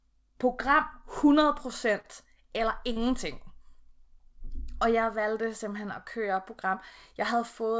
program 100% eller ingenting. Og jeg valgte simpelthen at køre program. Jeg havde fået